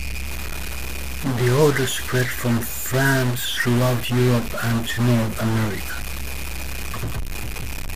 The Order spread from France throughout Europe and to North America.